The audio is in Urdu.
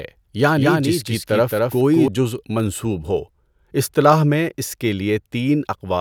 یعنی جس کی طرف کوئی جزء منسوب ہو۔ اِصطلاح میں اِس کے لیے تین اقوال